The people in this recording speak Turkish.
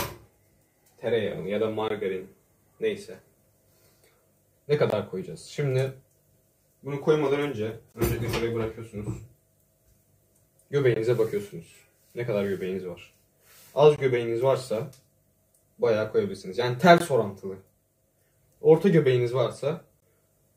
tereyağını ya da margarin neyse ne kadar koyacağız? Şimdi bunu koymadan önce öncelikle şöyle bırakıyorsunuz. Göbeğinize bakıyorsunuz. Ne kadar göbeğiniz var. Az göbeğiniz varsa bayağı koyabilirsiniz. Yani ters orantılı. Orta göbeğiniz varsa